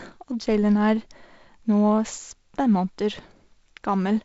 Og Jaylen er nå s fem måneder gammel.